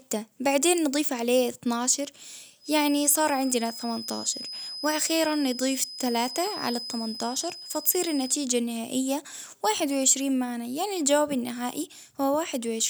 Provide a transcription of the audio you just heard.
ستة، بعدين نضيف عليه اثني عشر يعني صار عندنا إثني عشر، وأخيرا نضيف ثلاثة على التمانية عشر فتصير النتيجة النهائية واحد وعشرين، يعني الجواب النهائي هو واحد وعشرين،